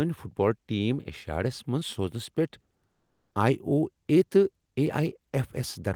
Fit بال team Asiads منٛز سوزنس پیٹھ آٮٔی۔ او۔ اے۔ تہٕ اے۔ آٮٔی۔ ایف۔ ایف ہس